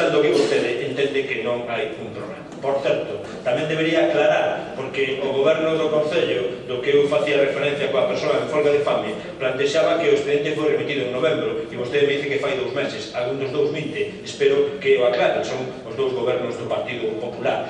que vostede entende que non hai un problema. Por certo, tamén debería aclarar, porque o goberno do Concello, do que eu facía referencia coa persoa folga de fame, plantexaba que o expediente foi remitido en novembro e vostede me dice que fai dous meses, algún dos dous minte, espero que o aclaren, son os dous gobernos do Partido Popular.